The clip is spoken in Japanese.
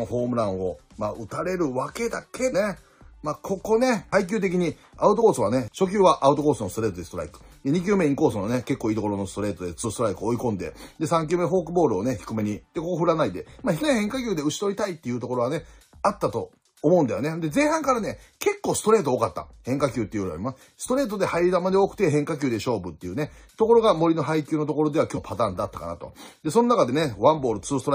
ホームランを、まあ、打たれるわけだけね。まあ、ここね、配球的にアウトコースはね、初球はアウトコースのストレートでストライク。で、2球目インコースのね、結構いいところのストレートでツーストライク追い込んで、で、3球目フォークボールをね、低めに。で、ここ振らないで。まあ、低ね、変化球で打ち取りたいっていうところはね、あったと思うんだよね。で、前半からね、結構ストレート多かった。変化球っていうよりは、ストレートで入り球で多くて変化球で勝負っていうね、ところが森の配球のところでは今のパターンだったかなと。で、その中でね、ワンボールツースト